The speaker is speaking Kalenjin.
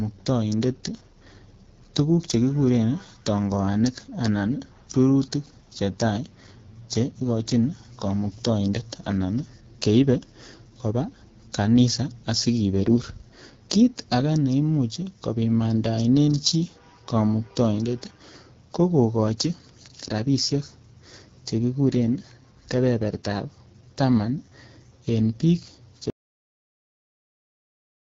komuktoindet ii tuguk che kiguren tongoanik anan rurutik che tai che igochin komuktoindet anan keibe kobaa kanisa asi kiberur. Kit age ne imuch kopimandaen chi komuktoindet ii ko kogochi rabishek che kiguren kebebertab taman en biik che